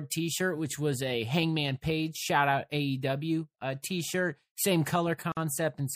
t shirt, which was a Hangman Page, shout out AEW uh, t shirt, same color concept and